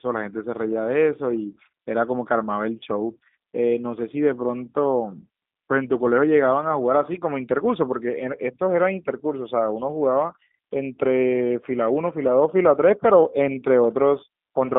eso, la gente se reía de eso, y era como que armaba el show. Eh, no sé si de pronto, pues en tu colegio llegaban a jugar así como intercurso, porque en- estos eran intercursos, o sea, uno jugaba entre fila uno fila 2 fila 3 pero entre otros, contra